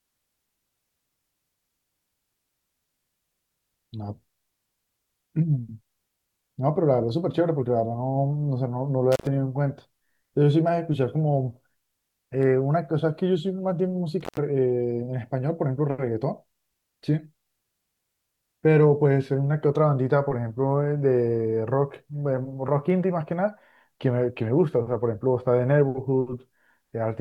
No. No, pero la verdad es súper chévere porque la verdad no, no, sé, no, no lo tenido en cuenta. Yo soy más de escuchar como eh, una cosa es que yo soy más de música eh, en español, por ejemplo, reggaetón, ¿sí? Pero pues hay una que otra bandita, por ejemplo, eh, de rock, eh, rock indie más que nada, que me, que me gusta. O sea, por ejemplo, está The Neighborhood, de Arctic